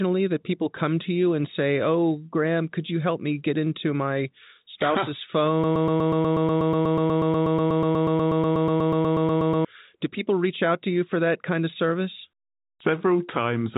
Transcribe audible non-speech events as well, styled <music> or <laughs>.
that people come to you and say, Oh, Graham, could you help me get into my spouse's <laughs> phone? do people reach out to you for that kind of service? Several times